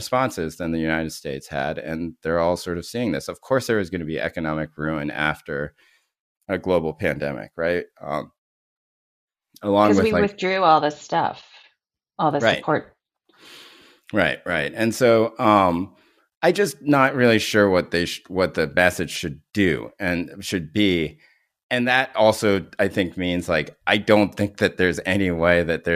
responses than the United States had, and they're all sort of seeing this. Of course, there is going to be economic ruin after a global pandemic, right? Um, along with we like, withdrew all this stuff, all this right. support. Right, right, and so um, I just not really sure what they sh- what the message should do and uh, should be. And that also I think means like I don't think that there's any way that there's